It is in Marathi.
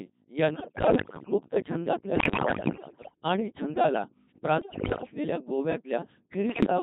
या नाटकात मुक्तछंदातल्या संवादांना आणि छंदाला प्राधान्य असलेल्या गोव्यातल्या किरिस्तावांच्या